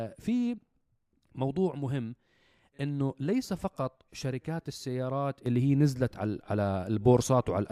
في موضوع مهم انه ليس فقط شركات السيارات اللي هي نزلت على البورصات وعلى